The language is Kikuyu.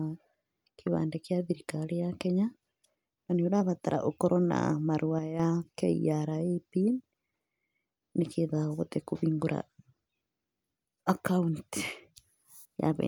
kĩbandĩ gĩa thirikari ya Kenya, na nĩ ũrabatara ũkorwo na marũa ya KRA Pin, nĩ getha ũhote kũhingũra akaũnti ya